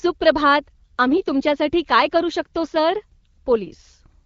सुप्रभात. आम्ही तुमच्यासाठी काय करू शकतो, सर? पोलीस